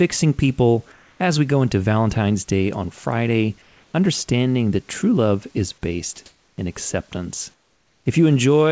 fixing people, as we go into Valentine's Day on Friday, understanding that true love is based in acceptance. If you enjoy